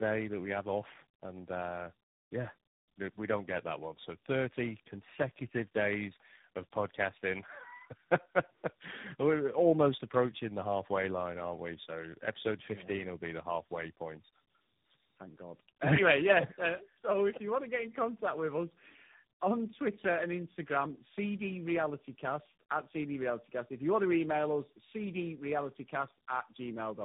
day that we have off, and uh, yeah, we don't get that one. So thirty consecutive days of podcasting. We're almost approaching the halfway line, aren't we? So episode fifteen yeah. will be the halfway point thank God. Anyway, yeah. Uh, so if you want to get in contact with us on Twitter and Instagram, CD at CD If you want to email us, CD RealityCast at gmail.com.